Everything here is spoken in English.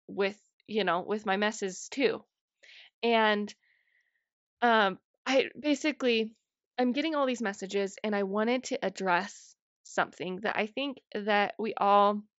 with, you know, with my messes too. And um, I basically, I'm getting all these messages and I wanted to address something that I think that we all